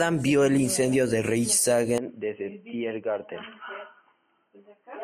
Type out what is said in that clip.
vio el incendio del Reichstag desde el Tiergarten.